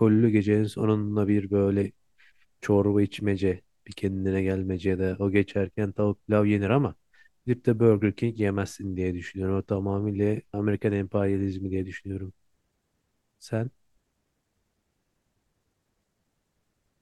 alkollü gecenin sonunda bir böyle çorba içmece, bir kendine gelmece ya da o geçerken tavuk pilav yenir ama gidip de Burger King yemezsin diye düşünüyorum. O tamamıyla Amerikan emperyalizmi diye düşünüyorum. Sen